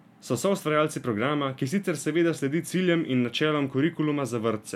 So soustvarjalci programa, ki sicer seveda sledi ciljem in načelom Kurikuluma za vrtce.